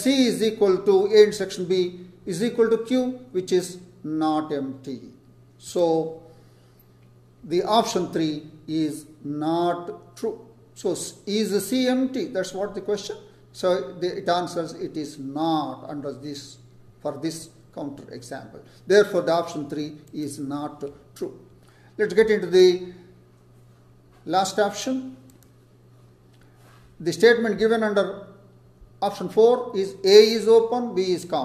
C is equal to A intersection section B is equal to Q, which is not empty. So, the option 3 is not true. So, is C empty? That's what the question. So, the, it answers it is not under this for this counter example. Therefore, the option 3 is not true. Let's get into the last option. The statement given under option 4 is A is open, B is